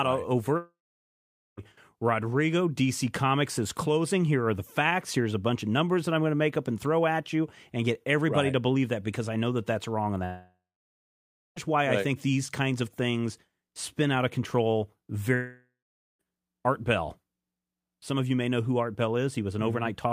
right. overtly Rodrigo, DC Comics is closing. Here are the facts. Here's a bunch of numbers that I'm going to make up and throw at you and get everybody right. to believe that because I know that that's wrong and here's why right. I think these kinds of things spin out of control very Art Bell. Some of you may know who Art Bell is. He was an mm-hmm. overnight talk